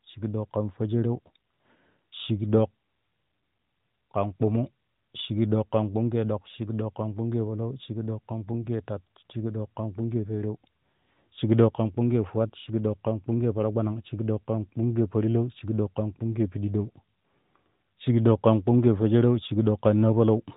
shikdok kan fwejeru shikdok kan kpumu shikdok kan kpumugee dok shikdok kan kpumu gee palau shikdok kan kpumu gee tat shikdok kan kpumu gee pereu shikdok kan kpumu geefuwat shikdok kan kpumu geeparagbanang shikdok kan kpumu gee parlau shikdok kan kpumu geepididou shikdok kan kpumu geefwejereu shikdok kan naapalau.